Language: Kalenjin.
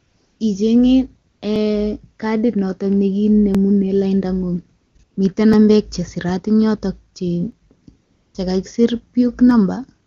Icheng'e katit noton ne kiinemunen laining'ng, miten nambek che sirat en yoton che kagisir PUK Number